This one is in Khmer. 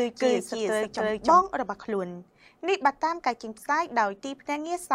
គឺជាសត្រូវចម្បងរបស់ខ្លួន។នេះបើតាមការចេញផ្សាយដោយទីភ្នាក់ងារសា